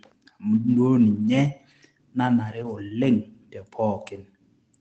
amu duo ninye nanare oleng te pookin